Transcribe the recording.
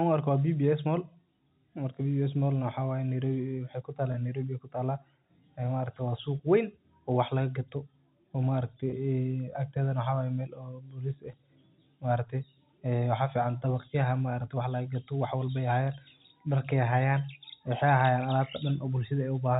uarko wa bbs mall marka bbs mall nah waxay kutala Nairobi , wa aragtee wa suq wen oowax lagaqato oo maarakte akteda nah waxa waye mel oo ,waxa fican maarakte dawaqyaha wax lagagato wahwalba ayay hayaan, darka ayay hayaan waxay hayaan alabta dan oo bulshada